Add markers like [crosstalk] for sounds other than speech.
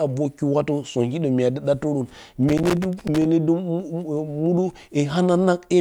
a vor kiwatǝ sǝw hiɗǝ mya dɨ ɗatɨrǝn, mye ne dɨ mye ne dɨ [hesitation] mye ne dɨ muɗǝ hee hananang hee